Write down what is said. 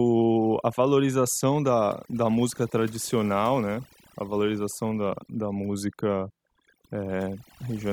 o, a valorização da, da música tradicional, né? A valorização da, da música é, regional,